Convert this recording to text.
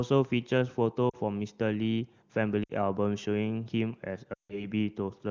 also featured photo from Mister Lee family album showing him as a baby toddler